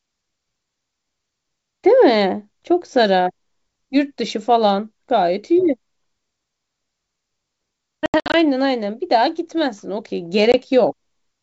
Değil mi? Çok zarar. Yurt dışı falan. Gayet iyi. Aynen aynen. Bir daha gitmezsin. Okey. Gerek yok.